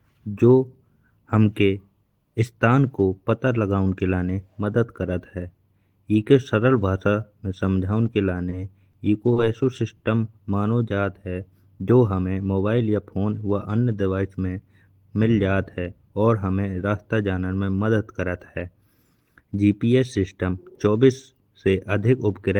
जो दूर की चीज़े और बड़ा दिखाउन के लाने मदद करत है। इसे समझाउं के लाने आप सोच सकत है कि यह एक तरह को ज़ूम करणे वाली आँख आए दूरबीन के खास लेंस या याक होत है। जो दूर की वस्तुओ को आने वाली रोशनी को इखट्टा करत है। और उसे फोकस में लेकर एक बड़ी छबी बना देत है। जब दूर की वस्तु से रोशनी दूरबीन के